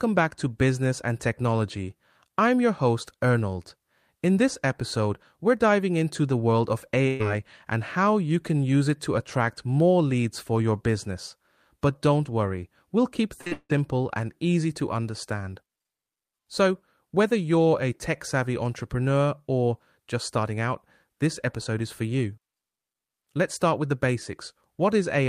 back to Business and Technology. I'm your host, Ernold. In this episode, we're diving into the world of AI and how you can use it to attract more leads for your business. But don't worry, we'll keep things simple and easy to understand. So, whether you're a tech savvy entrepreneur or just starting out, this episode is for you. Let's start with the basics. What is